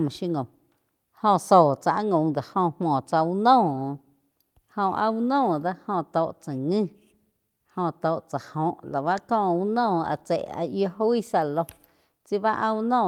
muo shiu gaum jóh zí tsá áh gaum dó óh múo tsá úh noh j´h áh úh noh doh óh tóh tsáh ngi óh tó tsá joh lá báh có uh noh áh tse yíu oíh záh ló tsi bá úh no